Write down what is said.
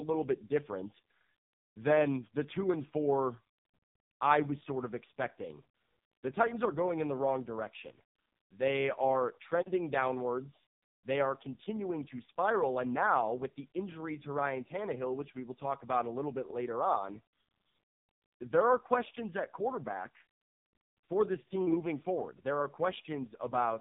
little bit different than the two and four I was sort of expecting. The Titans are going in the wrong direction. They are trending downwards. They are continuing to spiral. And now, with the injury to Ryan Tannehill, which we will talk about a little bit later on, there are questions at quarterback for this team moving forward. There are questions about